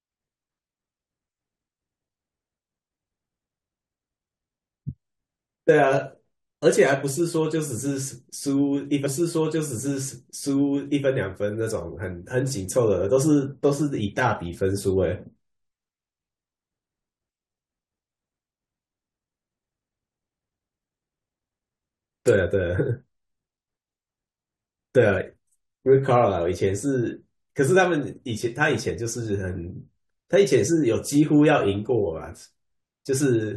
对啊，而且还不是说就只是输一分两分那种很很紧凑的，都是都是以大比分输诶。对啊，对啊，对，Rick Carlisle 以前是，可是他们以前他以前就是很，他以前是有几乎要赢过我啊，就是